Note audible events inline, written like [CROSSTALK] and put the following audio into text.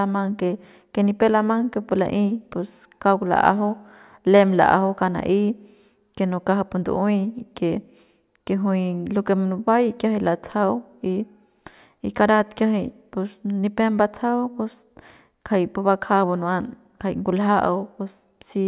lamang que nipep lamang que pu la'ey pus kauk la'ajau lem la'ajau kauk na'ey y que no kja pu ndu'uey y que juiyn lo que munubay kiajay latsajau [NOISE] y y karat kiajay pus nipem mbatsajau pus jay pu bakja buruan ngajay ngul'jau pus si